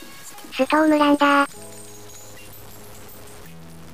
ストームランダー。